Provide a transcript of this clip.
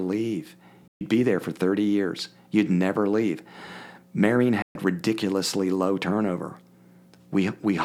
leave. You'd be there for 30 years. You'd never leave. Marion had ridiculously low turnover. We, we